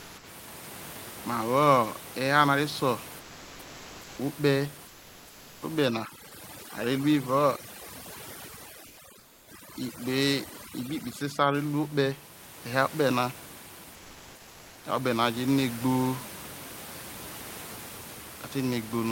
ma wu ehaa no are se okpe okpe na are ruei evao ikpe ikpekpe sesa are ru okpe ehaa okpe na okpe na a jo negbe ate noigbe